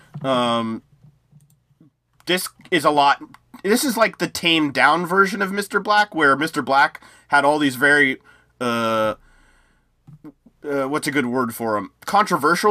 Um, this is a lot. This is like the tamed down version of Mr. Black, where Mr. Black had all these very, uh, uh, what's a good word for him? Controversial